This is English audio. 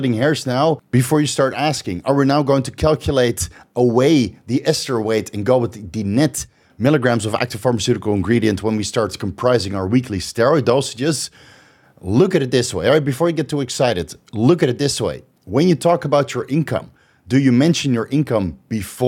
hairs now. Before you start asking, are we now going to calculate away the ester weight and go with the net milligrams of active pharmaceutical ingredient when we start comprising our weekly steroid dosages? Look at it this way. All right, before you get too excited, look at it this way. When you talk about your income, do you mention your income